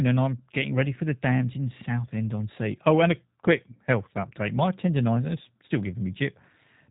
and I'm getting ready for the Damned in Southend on Sea. Oh, and a quick health update. My tendonitis still giving me jip,